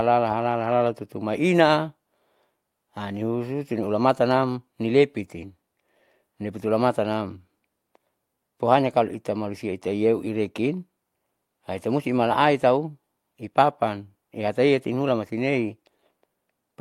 halala halala tutumaina niusuti nihulamatanam nilepiti, nihepiti ulamatanam pohanya kalu itamalusia iyeu ireki itamusti malaai tahu ipapan ihasaitimulan loisinei